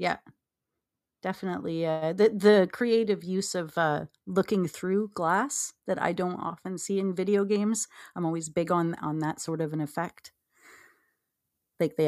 yeah definitely uh, the the creative use of uh, looking through glass that I don't often see in video games. I'm always big on on that sort of an effect. Like they